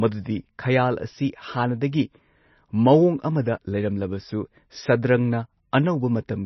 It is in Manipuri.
ꯃꯗꯨꯗꯤ ꯈꯌꯥꯜ ꯑꯁꯤ ꯍꯥꯟꯅꯗꯒꯤ ꯃꯑꯣꯡ ꯑꯃꯗ ꯂꯩꯔꯝꯂꯕꯁꯨ, ꯁꯗ꯭ꯔꯪꯅ ꯑꯅꯧꯕ ꯃꯇꯝꯒꯤ